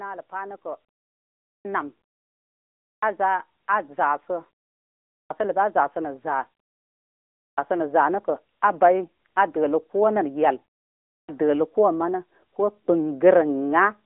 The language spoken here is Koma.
naləpa nəkə nam sa a za a zasə. Zasələ bə a zasə nə za'. zasə nə za nəkə, a bay a dələ ko nə nə yab. dələ ko mənə ko kpəngə rən ə